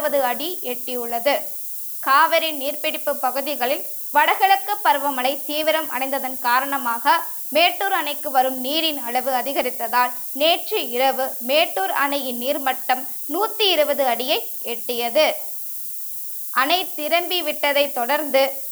இருபது அடி எட்டியுள்ளது காவிரி நீர்பிடிப்பு பகுதிகளில் வடகிழக்கு பருவமழை தீவிரம் அடைந்ததன் காரணமாக மேட்டூர் அணைக்கு வரும் நீரின் அளவு அதிகரித்ததால் நேற்று இரவு மேட்டூர் அணையின் நீர்மட்டம் நூற்றி இருபது அடியை எட்டியது அணை திரம்பி விட்டதை தொடர்ந்து